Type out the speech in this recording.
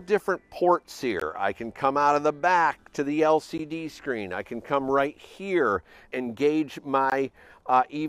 different ports here. I can come out of the back to the LCD screen. I can come right here and gauge my uh,